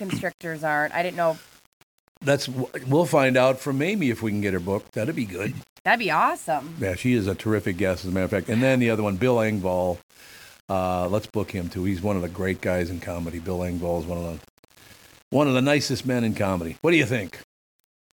constrictors aren't. I didn't know. That's we'll find out from Mamie if we can get her booked. That'd be good. That'd be awesome. Yeah, she is a terrific guest, as a matter of fact. And then the other one, Bill Engvall. Uh, let's book him too. He's one of the great guys in comedy. Bill Engvall is one of the one of the nicest men in comedy. What do you think?